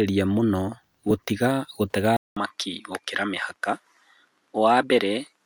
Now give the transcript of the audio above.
mũno, gũtiga gũtega thamaki gũkĩra mĩhaka, wambere,